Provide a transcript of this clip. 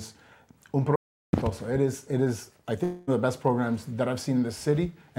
un programa exitoso. It is, it is, I think, of the best programs that I've seen in the city, and